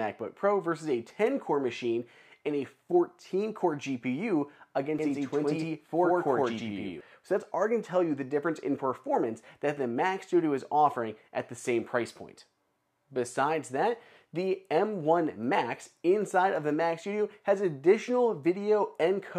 MacBook Pro versus a 10-core machine and a 14-core GPU against a 20 four-core GPU. So that's already going to tell you the difference in performance that the Mac Studio is offering at the same price point. Besides that, the M1 Max inside of the Mac Studio has additional video encode